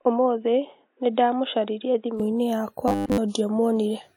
ũmũthĩ nĩndamũcaririe thimũ-inĩ yakwa no ndiamũonire.